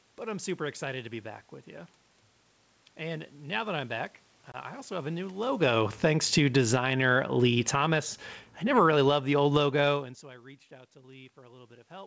But I'm super excited to be back with you. And now that I'm back, uh, I also have a new logo thanks to designer Leigh Thomas. I never really loved the old logo, and so I reached out to Leigh for a little bit of help.